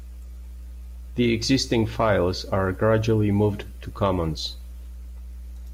The existing files are gradually moved to Commons.